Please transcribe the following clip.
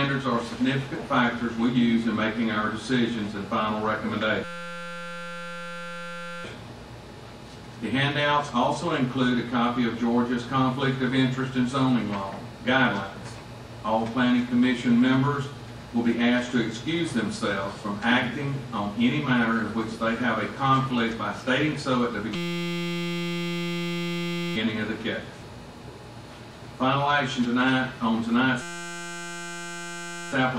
standards are significant factors we use in making our decisions and final recommendations. The handouts also include a copy of Georgia's Conflict of Interest and Zoning Law guidelines. All Planning Commission members will be asked to excuse themselves from acting on any matter in which they have a conflict by stating so at the beginning of the case. Final action tonight on tonight's